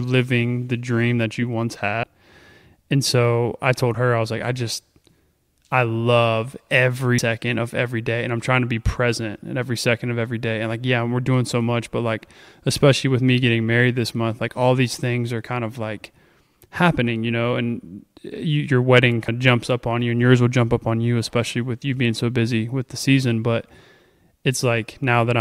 living the dream that you once had. And so I told her, I was like, I just, I love every second of every day, and I'm trying to be present in every second of every day. And like, yeah, we're doing so much, but like, especially with me getting married this month, like all these things are kind of like happening, you know, and eh, you, your wedding kind of jumps up on you, and yours will jump up on you, especially with you being so busy with the season, but it's like now that